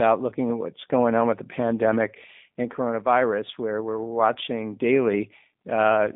about looking at what's going on with the pandemic and coronavirus, where we're watching daily, uh,